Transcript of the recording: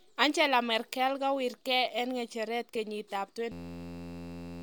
Angela Merkel kowirkee en ng'echeret kenyiit ab